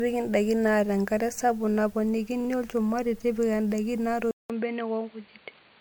mepikii ndaikin naata enkare sapuk naponikini olchumati. Tipika ndaikin natoito, mbenek oo nkujit.